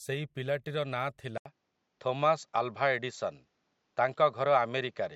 ସେଇ ପିଲାଟିର ନାଁ ଥିଲା, ଥୋମାସ୍ ଆଲଭା ଏଡ଼ିସନ୍, ତାଙ୍କ ଘର ଆମେରିକାରେ ।